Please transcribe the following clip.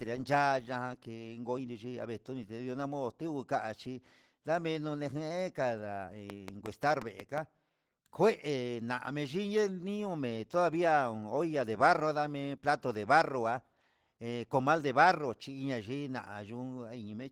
yaya kei ngonde chii anetui namo'o nadetu ngaichi ndame nune je ka'a, nda encuestar meka kue nani xhiunan men todavia hoy olla de barro damen plato de barro ha comal de barro chiña yi nayun ayimechi